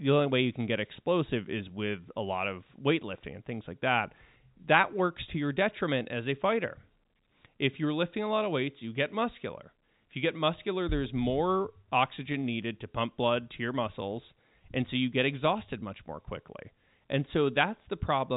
the only way you can get explosive is with a lot of weightlifting and things like that. That works to your detriment as a fighter if you're lifting a lot of weights, you get muscular. If you get muscular, there's more oxygen needed to pump blood to your muscles. And so you get exhausted much more quickly. And so that's the problem